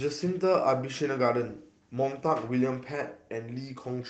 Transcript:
Jacintha Abisheganaden Montague William Pett and Lee Kong